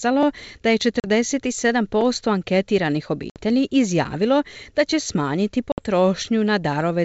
da je 47% anketiranih obitelji izjavilo da će smanjiti potrošnju na darove